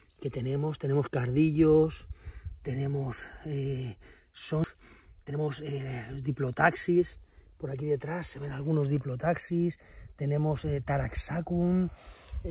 que tenemos. Tenemos cardillos, tenemos eh, sonchus, tenemos eh, diplotaxis, por aquí detrás se ven algunos diplotaxis, tenemos eh, taraxacum,